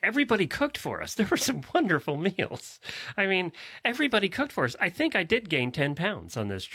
Everybody cooked for us. There were some wonderful meals. I mean, everybody cooked for us. I think I did gain 10 pounds on this